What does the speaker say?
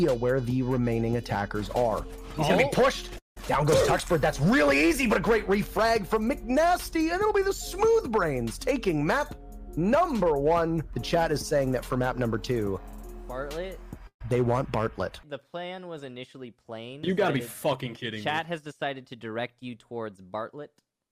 where the remaining attackers are. He's gonna be oh. pushed. Down goes Tuxford. That's really easy, but a great refrag from McNasty, and it'll be the Smooth Brains taking map number one. The chat is saying that for map number two. Bartlett they want Bartlett. The plan was initially plain. You gotta be fucking kidding chat me. Chat has decided to direct you towards Bartlett.